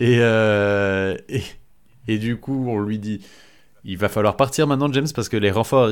Euh, et, et, du coup on lui dit... Il va falloir partir maintenant, James, parce que les renforts